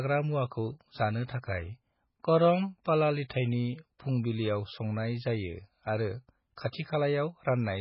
जाग्रा मुवाखौ जानो थाखाय करम पलालिथायनि फुंबिलिआव संनाय जायो आरो खाथिखालायाव राननाय